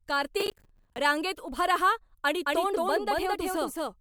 कार्तिक! रांगेत उभा राहा आणि तोंड बंद ठेव तुझं.